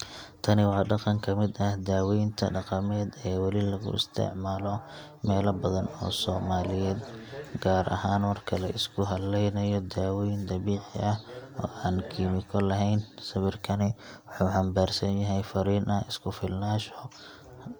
Tani waa dhaqan ka mid ah daweynta dhaqameed ee weli laga isticmaalo meelo badan oo Soomaaliyeed, gaar ahaan marka la isku halleynayo dawooyin dabiici ah oo aan kiimiko lahayn. Sawirkani wuxuu xambaarsan yahay farriin ah isku filnaansho,